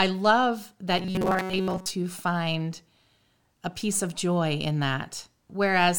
love that you are able to find a piece of joy in that. Whereas